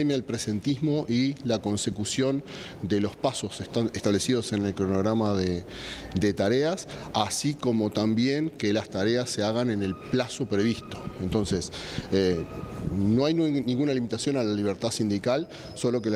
premia el presentismo y la consecución de los pasos establecidos en el cronograma de, tareas, así como también que las tareas se hagan en el plazo previsto. Entonces, eh, no hay ninguna limitación a la libertad sindical, solo que la,